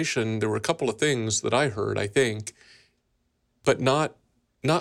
there were a couple of things that i heard i think but not not